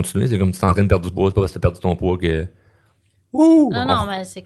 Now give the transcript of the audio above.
continuer. C'est comme si tu es en train de perdre du poids, c'est pas parce que tu as perdu ton poids que. Non, non, mais c'est